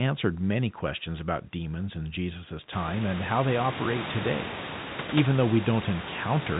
answered many questions about demons in Jesus' time and how they operate today. Even though we don't encounter